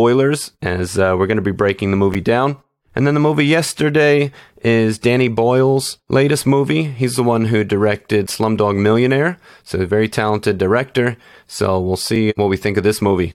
spoilers as uh, we're going to be breaking the movie down. And then the movie Yesterday is Danny Boyle's latest movie. He's the one who directed Slumdog Millionaire, so a very talented director. So we'll see what we think of this movie.